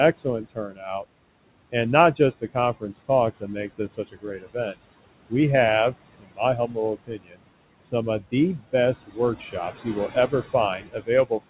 excellent turnout. And not just the conference talks that make this such a great event, we have, in my humble opinion, some of the best workshops you will ever find available for